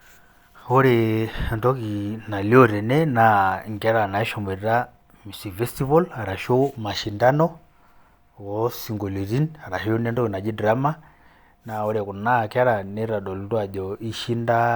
Ore entoki naalio tene, naa inkera naashomoita music festival arashu mashindano o sinkolioitin arashu naa entoki naji drama, naa ore kuna kera neitodolutua aajo eishinda